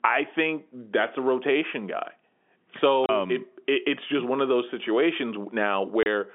I think that's a rotation guy. So um, it, it, it's just one of those situations now where